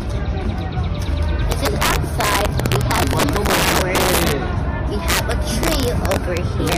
This is outside. We have some flowers. We have a tree over here.